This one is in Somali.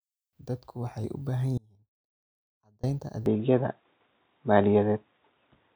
Dadku waxay u baahan caddaynta adeegyada maaliyadeed.